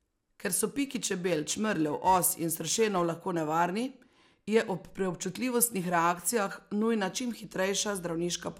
Ker so piki čebel, čmrljev, os in sršenov lahko nevarni, je ob preobčutljivostnih reakcijah nujna čim hitrejša zdravniška